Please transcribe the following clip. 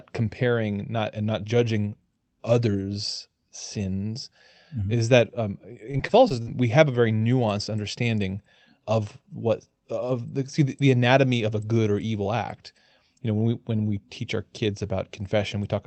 comparing, not and not judging others sins mm-hmm. is that um, in Catholicism we have a very nuanced understanding of what of the, see, the anatomy of a good or evil act. You know, when we when we teach our kids about confession, we talk